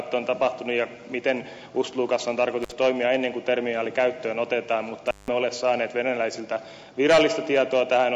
ottaen on tapahtunut ja miten ustuukassa on tarkoitus toimia ennen kuin terminaali käyttöön otetaan mutta emme ole saaneet venäläisiltä virallista tietoa tähän